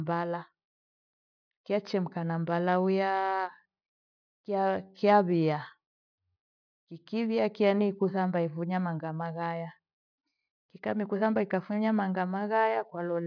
mbala. Kio chemka na mbala huyaaa cha- chawia kikiwia kiani kuthamba ifunya mangama ghaye. Kika mikuthamba ikafunya mghama ghaye kwalolea-